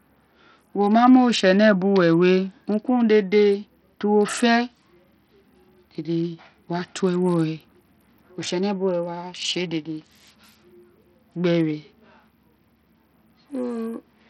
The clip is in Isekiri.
wo mai ma oritsene buwe we urun ku urun dede ti wo fe dede wa to éwo re oritse ne buws wa tsi éi dede gbeño